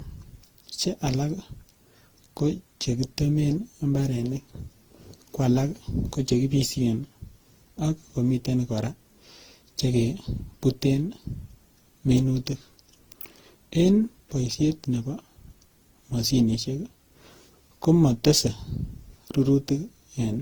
Che alak ko che kitemen mbarenik ko alak ko che kibishen ak komiten koraa che kebuten minutik en boishet nebo Moshinishek ko motese rurutik en